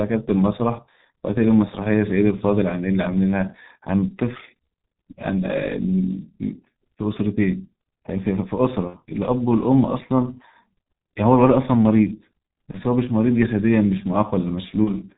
فركبت المسرح وقت لي المسرحية سيد الفاضل عن اللي عاملينها عن طفل يعني في أسرتين في, في في أسرة الأب والأم أصلا يعني هو الولد أصلا مريض بس هو مش مريض جسديا مش معاق ولا مشلول